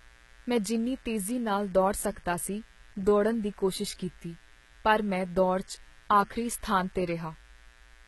ਮੈਂ ਜਿੰਨੀ ਤੇਜ਼ੀ ਨਾਲ ਦੌੜ ਸਕਦਾ ਸੀ, ਦੌੜਨ ਦੀ ਕੋਸ਼ਿਸ਼ ਕੀਤੀ ਪਰ ਮੈਂ ਦੌੜ 'ਚ ਆਖਰੀ ਸਥਾਨ 'ਤੇ ਰਿਹਾ।